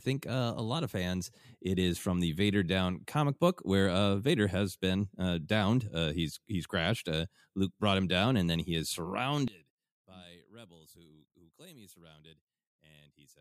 think uh, a lot of fans. It is from the Vader Down comic book, where uh, Vader has been downed. he's he's crashed. Luke brought him down, and then he is surrounded hmm. by mm-hmm. rebels who who claim he's surrounded and he